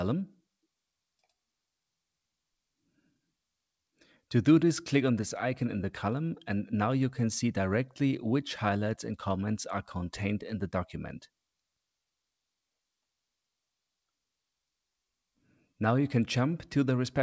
column. To do this, click on this icon in the column and now you can see directly which highlights and comments are contained in the document. Now you can jump to the